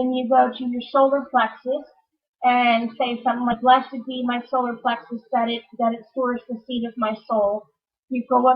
Then you go to your solar plexus and say something like, "Blessed be my solar plexus, that it that it stores the seed of my soul." You go up